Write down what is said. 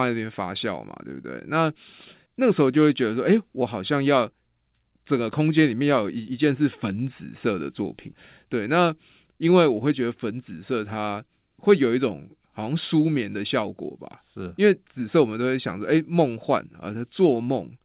在那边发酵嘛，对不对？那那个时候就会觉得说，哎，我好像要。整个空间里面要有一一件是粉紫色的作品，对。那因为我会觉得粉紫色它会有一种好像舒眠的效果吧，是因为紫色我们都会想说，哎，梦幻啊，它做梦。